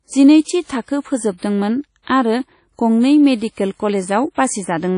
जिनैथि थाखो फोजोबदोंमोन आरो गंनै मेडिकेल कलेजाव बासिजादोंमोन।